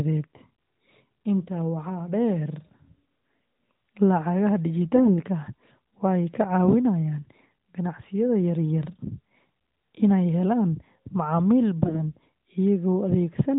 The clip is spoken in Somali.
Intaa waxaa dheer, lacagaha dijitaalka ah waxay ka caawinayaan ganacsiyada yaryar inay helaan macaamiil badan iyagoo adeegsanaya